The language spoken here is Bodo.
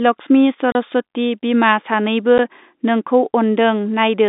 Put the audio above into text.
लक्ष्मी सरस्वती बिमा सानैबो नोंखौ अनदों नायदों.